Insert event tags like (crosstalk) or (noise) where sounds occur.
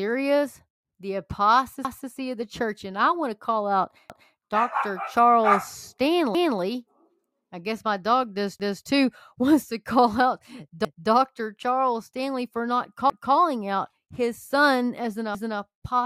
serious? The apostasy of the church. And I want to call out Dr. Charles Stanley. I guess my dog does too, (laughs) wants to call out Dr. Charles Stanley for not calling out his son as an apostate.